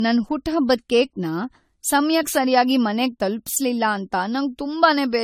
ನನ್ ಹುಟ್ಹಬ್ಬದ್ ಕೇಕ್‌ನ ಸಮಯಕ್ ಸರ್ಯಾಗಿ ಮನೆಗ್ ತಲುಪಿಸ್ಲಿಲ್ಲ ಅಂತ ನಂಗ್‌ ತುಂಬಾನೇ